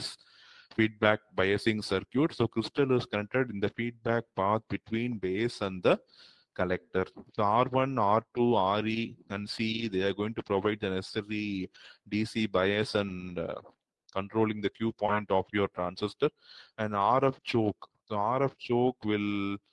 feedback biasing circuit. So crystal is connected in the feedback path between base and the collector. So R1, R2, RE and CE, they are going to provide the necessary DC bias and uh, controlling the Q point of your transistor and RF choke. So RF choke will